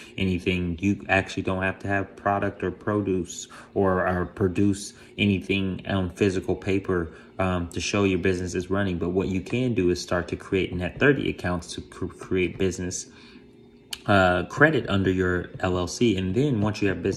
anything you actually don't have to have product or produce or, or produce anything on physical paper um, to show your business is running but what you can do is start to create net 30 accounts to cr- create business uh, credit under your LLC. And then once you have business